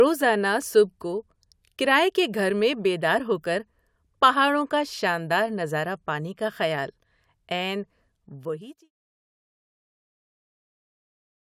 روزانہ صبح کو کرایہ کے گھر میں بیدار ہو کر پہاڑوں کا شاندار نظارہ پانے کا خیال عین وہی چیز ہے جس کی میں تمنا کر رہا تھا۔